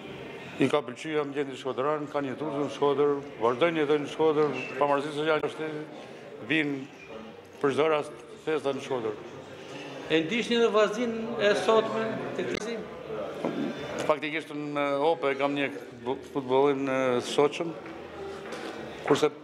i ka pëllqy, jam bjën një Shkodëran, ka një tutë në Shkodër, vazhdojnë një të në Shkodër, pa marësit se janë jashtë, vinë për zërë asë festa në Shkodër. E ndish një në vazin e sotme të brezi? Faktikisht në OPE kam një futbolin në Soqëm, kurse